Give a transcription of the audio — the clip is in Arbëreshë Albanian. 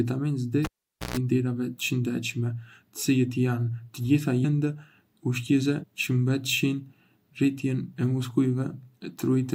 vitaminës D yndyrave të shëndetshme, të cilat janë të gjitha lëndë ushqyese që mbështesin rritjen e muskujve dhe ruajtjen